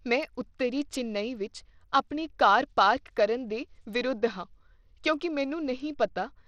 ਮੈਂ ਉੱਤਰੀ ਚੇਨੱਈ ਵਿੱਚ ਆਪਣੀ ਕਾਰ ਪਾਰਕ ਕਰਨ ਦੇ ਵਿਰੁੱਧ ਹਾਂ ਕਿਉਂਕਿ ਮੈਨੂੰ ਨਹੀਂ ਪਤਾ